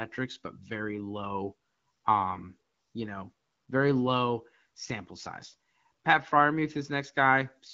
metrics, but very low, um, you know, very low sample size. Pat Freiermuth is next guy,